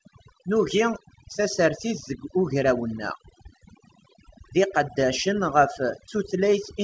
Nugi tasertit deg ugraw-nneɣ, d iqeddacen ɣef tutlayt i